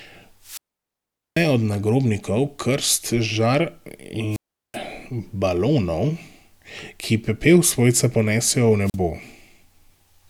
od nagrobnikov, krst, žar balonov, ki pepel svojca ponesejo v nebo.